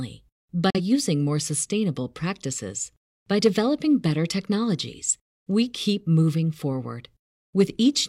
by using more sustainable practices by developing better technologies, we keep moving forward. With each